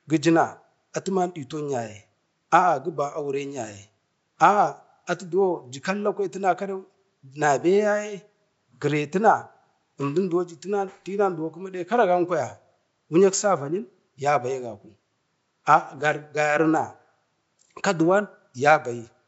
gijina atiman ɗiton yaye aa aguren yaye aa ati ju kalla kwayam tina karau nabee gretuna emdaumin ju tinon karagan kwaya wuyan, wu'yak savayim yabai agaku, aa ga ga garina kaduwan ya bayi,